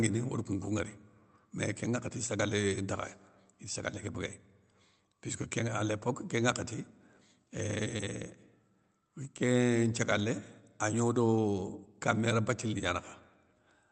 danguini, or koukou nŋwori mé kén ŋwakhati sagalé ntakhayéy, ide sagalé ké béguéy, puisskeu kénŋa a lépok kén ŋakhati éuuhh kéinn nthiagalé agno do kaméra bathily ni gna nakha,